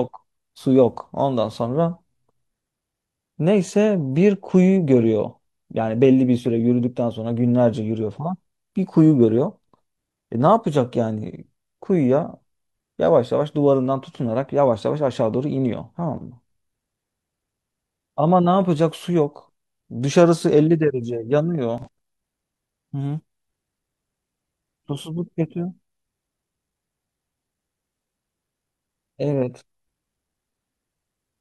Yok. Su yok. Ondan sonra neyse bir kuyu görüyor. Yani belli bir süre yürüdükten sonra günlerce yürüyor falan. Bir kuyu görüyor. E ne yapacak yani? Kuyuya yavaş yavaş duvarından tutunarak yavaş yavaş aşağı doğru iniyor. Tamam mı? Ama ne yapacak? Su yok. Dışarısı 50 derece. Yanıyor. Hı hı. Susuzluk kötü. Evet.